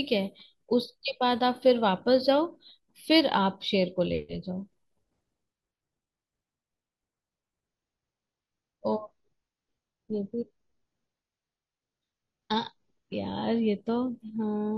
ठीक है उसके बाद आप फिर वापस जाओ फिर आप शेर को ले जाओ ओ आ, यार ये तो हाँ